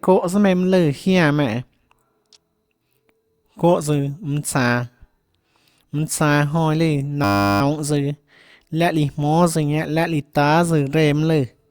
çohã sùà meinhã lùã jiánã menè çóhã tsøã mønã tsanå mønã tsanå jonã lùã nounhå tsøã láhã líã jmónâ tsøã ñanã láhã líã táâs reã mønâ lùã